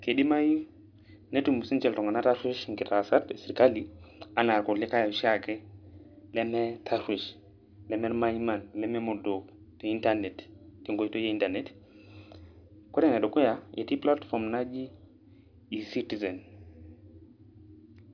kidimayu netum sinche iltung'anak tarruesh nkitaasat esirkali, anaa irkulikae oshiake leme tarruesh, neme maiman, neme modook, te Internet, tenkoitoi e Internet. Kore enedukuya, etii platform naji e-citizen.